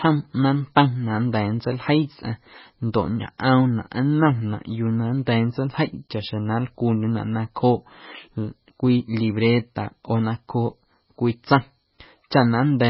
ñjom ꞌnaaⁿntom na nnda̱a̱ nntseiljeii tsꞌaⁿ ndoꞌ ñꞌoomnaꞌ nnomnaꞌ yuu na nnda̱a̱ nntseiljeiꞌ chaꞌxjeⁿ na nlcuundyuꞌnaꞌ nacjooꞌ cwii libreta oo nacjooꞌ cwii tsom chaꞌ na nnda̱a̱